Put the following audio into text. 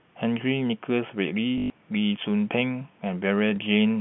Henry Nicholas Ridley Lee Tzu Pheng and Beurel Jean